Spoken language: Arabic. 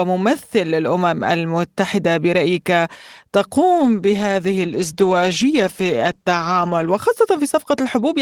ممثل الأمم المتحدة برأيك تقوم بهذه الازدواجية في التعامل وخاصة في صفقة الحبوب